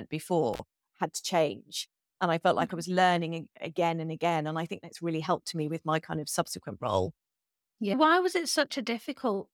before had to change. And I felt like I mm. was learning again and again. And I think that's really helped me with my kind of subsequent role yeah. Why was it such a difficult